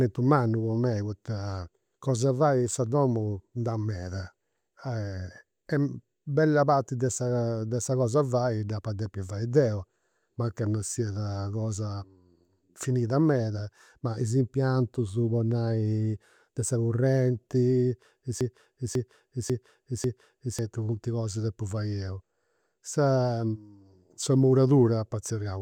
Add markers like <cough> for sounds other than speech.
mannu po mei poita cosa 'e fai in sa domu nd'at meda. Bella parti de sa, de sa cos'e fai dd'apa depi fai deu, mancai non siat cosa finida meda, ma is impiantus, po nai, de sa currenti, riscaldamentu funt cosas chi <unintelligible> fai 'eu. Sa <hesitation> sa muradura apa zerriai